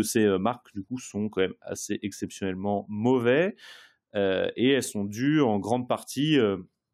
ces euh, marques, du coup, sont quand même assez exceptionnellement mauvais et elles sont dues en grande partie